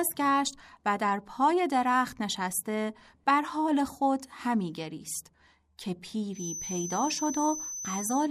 بازگشت و در پای درخت نشسته بر حال خود همی گریست که پیری پیدا شد و غزالی